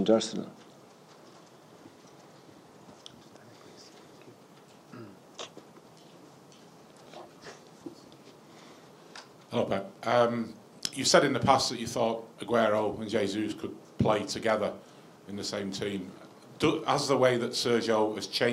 Arsenal. Hello, um, you said in the past that you thought Aguero and Jesus could play together in the same team. Do, has the way that Sergio has changed